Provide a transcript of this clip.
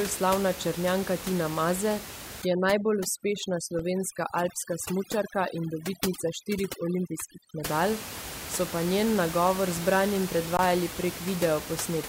slavna Črnjanka Tina Maze, ki je najbolj uspešna slovenska alpska smučarka in dobitnica štirih olimpijskih medalj, so pa njen nagovor zbranim predvajali prek video posnetka.